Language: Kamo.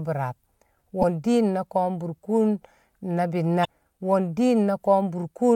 biraab. Wo̱n diin na ko̱o̱m- burkuun na binnaar. Wo̱n diin na ko̱o̱m- burkuun